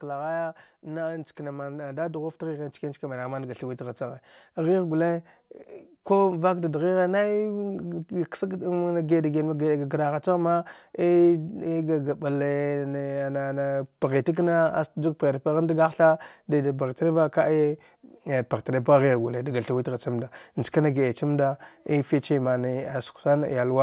klaghaya naghin chikan na mann a dad ghufta ghighi n chkani chka mana ghi ma ga ranj klanghaya naghin chikan na man a ddad ghufta ghighi nchkani chka mana ghi man ga thuwit gha cha ghe ghigh gule kum vak dad ghighe gi’a ga graha chagh ma ga balee ana ana pghitakna ast ju pghir pghan dgahtha dida pagh trin va ka’a pagh tri pgha ghigh. Gule dga thuwitgha cham nda nchkana gi’a cham nda a fiche mane a suka sana iyalwa